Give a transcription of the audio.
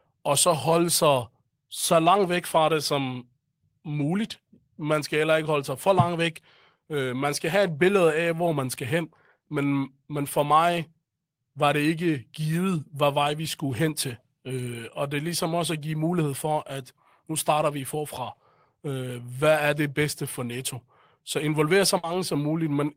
og så holde sig så langt væk fra det som muligt. Man skal heller ikke holde sig for langt væk. Øh, man skal have et billede af, hvor man skal hen. Men, men for mig var det ikke givet, hvad vej vi skulle hen til. Øh, og det er ligesom også at give mulighed for, at nu starter vi forfra. Øh, hvad er det bedste for NATO? Så involvere så mange som muligt, men